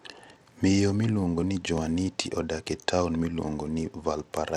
Miyo miluongo ni Juaniti odak e taon miluongo ni Valparaíso.